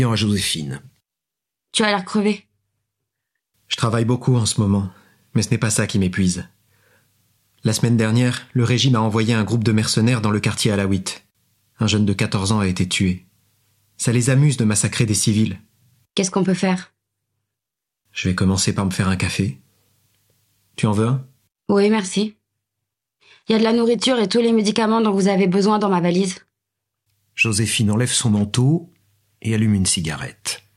à Joséphine. Tu as l'air crevé. Je travaille beaucoup en ce moment, mais ce n'est pas ça qui m'épuise. La semaine dernière, le régime a envoyé un groupe de mercenaires dans le quartier alaouite. Un jeune de 14 ans a été tué. Ça les amuse de massacrer des civils. Qu'est-ce qu'on peut faire Je vais commencer par me faire un café. Tu en veux un Oui, merci. Il y a de la nourriture et tous les médicaments dont vous avez besoin dans ma valise. Joséphine enlève son manteau et allume une cigarette.